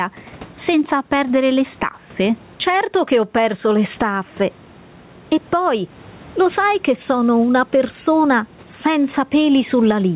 senza perdere le staffe? Certo che ho perso le staffe. E poi lo sai che sono una persona senza peli sulla